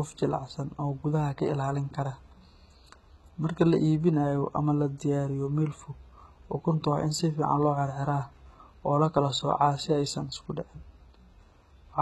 jilicsan oo gudaha ka ilaalin kara. Marka la iibinayo ama la dirayo meel fog, ukunta waa in si fiican loo xirxiraa oo loo kala soocaa si aysan isku dhicin.